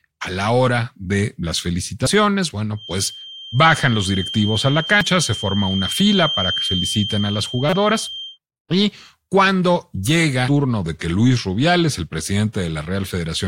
a la hora de las felicitaciones, bueno, pues Bajan los directivos a la cancha, se forma una fila para que feliciten a las jugadoras y cuando llega turno de que Luis Rubiales, el presidente de la Real Federación